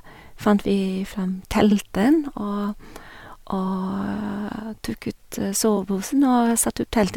fant vi fram teltet, og og tok ut soveposen og satt ut telten